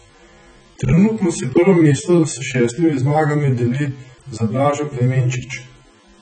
Trenutno si prvo mesto s šestimi zmagami deli z Blažo Klemenčič.